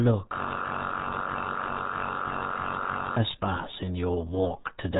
look trespass in your walk